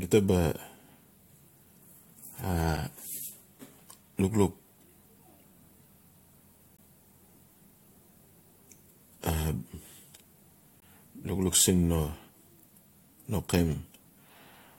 ba. a lukluk-a lukluk siin no kind